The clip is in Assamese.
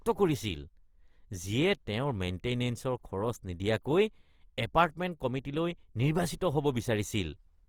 কৰিছিল, যিয়ে তেওঁৰ মেইণ্টেনেঞ্চৰ খৰচ নিদিয়াকৈ এপাৰ্টমেণ্ট কমিটিলৈ নিৰ্বাচিত হ'ব বিচাৰিছিল।